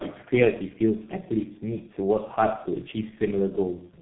it's clear he feels athletes need to work hard to achieve similar goals